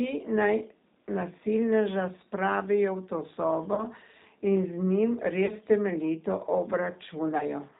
Ti naj nasilneža spravijo v to sobo in z njim res temeljito obračunajo.